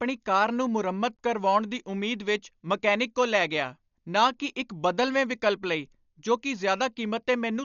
ਕਾਰ ਨੂੰ ਮੁਰੰਮਤ ਕਰਵਾਉਣ ਦੀ ਉਮੀਦ ਵਿੱਚ ਮਕੈਨਿਕ ਕੋਲ ਲੈ ਗਿਆ, ਨਾ ਕਿ ਇੱਕ ਬਦਲਵੇਂ ਵਿਕਲਪ ਲਈ ਜੋ ਕਿ ਜ਼ਿਆਦਾ ਕੀਮਤ 'ਤੇ ਮੈਨੂੰ